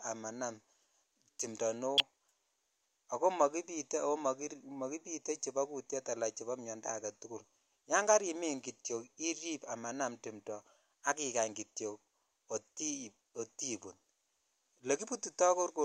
amanam timto neo ako mokibitee chebo kutyet alachebo miondoo aketukul yann jarimin kityok imin amanam timto ak ikany kityok kot ibut , olekibutitoi